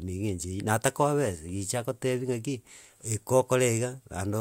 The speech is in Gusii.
iga enchera eywo, natakoa besa, gicha agotebi ng'aki ika okore iga naende